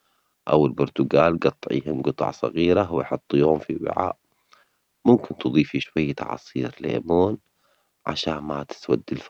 أو البرتجال، جطعيهم جطع صغيرة وحطيهم في وعاء، ممكن تضيفي شوية عصير ليمون عشان ما تسود